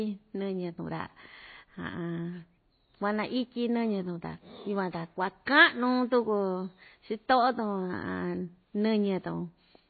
nɨñɨ‑tun ta kuanaityi nɨñɨ‑tun ta yukuan ta kuaka'nu tuku chito'o‑tun nɨñɨ‑tun